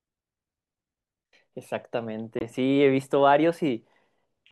Exactamente. Sí, he visto varios y